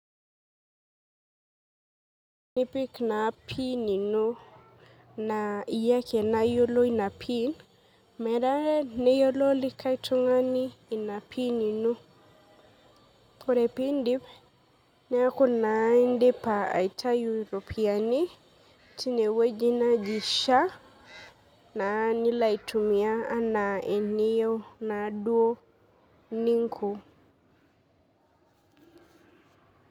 nipik naa pii nino naa iyie ake nayiolo ina pin menare neyiolo likae tung'ani ina pin ino ore pindip neaku naa indipa aitayu ropiani tine wueji naji SHA naa nilo aitumia anaa eniyieu naaduo ninko.